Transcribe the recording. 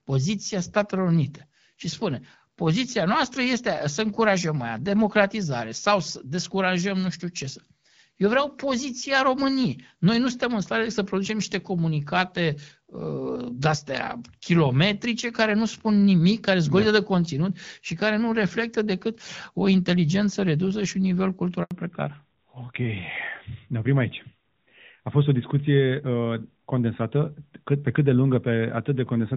poziția Statelor Unite. Și spune, poziția noastră este să încurajăm aia, democratizare sau să descurajăm nu știu ce să. Eu vreau poziția României. Noi nu suntem în stare să producem niște comunicate uh, de-astea kilometrice care nu spun nimic, care zgolite da. de conținut și care nu reflectă decât o inteligență redusă și un nivel cultural precar. Ok, ne oprim aici. A fost o discuție uh, condensată, cât, pe cât de lungă, pe atât de condensată